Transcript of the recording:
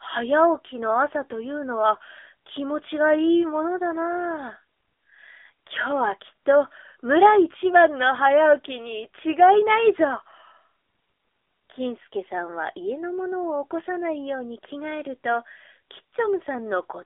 早起きの朝というのは気持ちがいいものだな。今日はきっと村一番の早起きに違いないぞ。金助さんは家のものを起こさないように着替えると、キッチョムさんの言